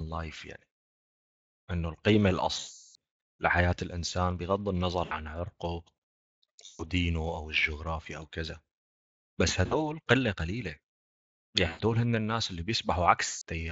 life يعني انه القيمه الاصيله لحياه الانسان بغض النظر عن عرقه دينه او الجغرافيا او كذا بس قله قليله يعني هدول هن الناس اللي بيسبحوا عكس التيار